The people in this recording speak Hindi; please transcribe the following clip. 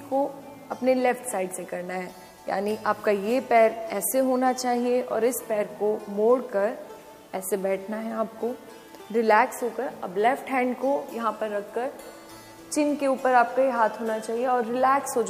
को अपने लेफ़्ट साइड से करना है यानी आपका ये पैर ऐसे होना चाहिए और इस पैर को मोड़ कर ऐसे बैठना है आपको रिलैक्स होकर अब लेफ़्ट हैंड को यहाँ पर रख कर चिन के ऊपर आपका ये हाथ होना चाहिए और रिलैक्स हो